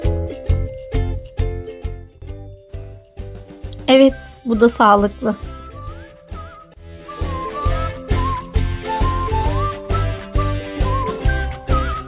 Evet bu da sağlıklı.